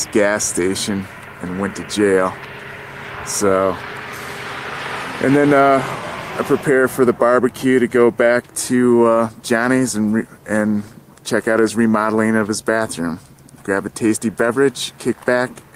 gas station and went to jail. So, and then uh, I prepared for the barbecue to go back to uh, Johnny's and, and check out his remodeling of his bathroom. Grab a tasty beverage, kick back,